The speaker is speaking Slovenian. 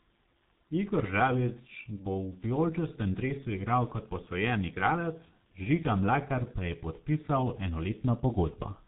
Igor Žabič bo v vijoličastem dresu igral kot posojen igralec, Žiga Mlakar pa je podpisal enoletno pogodbo.